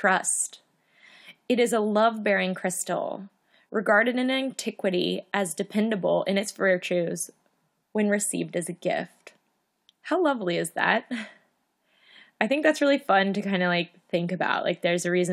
trust. It is a love bearing crystal, regarded in antiquity as dependable in its virtues when received as a gift. How lovely is that? I think that's really fun to kind of like think about. Like, there's a reason